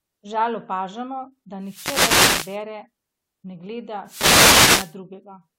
Žal opažamo, da nihče več ne bere, ne gleda, se ne ozira na drugega.